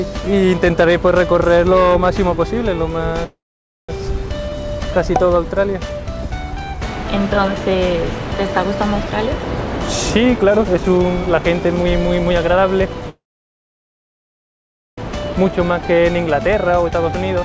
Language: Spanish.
intentaré pues recorrer lo máximo posible, lo más casi toda Australia. Entonces, ¿te está gustando Australia? Sí, claro, es un, la gente muy, muy, muy agradable, mucho más que en Inglaterra o Estados Unidos,